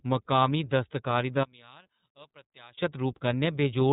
मकामी दस्तकारी दा म्यार अप्रत्याशत रूप कन्नै बेजोड़